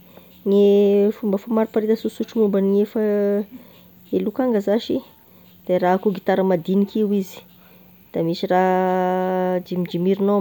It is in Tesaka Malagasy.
gne fomba famariparita sosotry momba fa- e lokanga zashy, de raha koa gitara madiniky io izy, de misy raha drimidrimirinao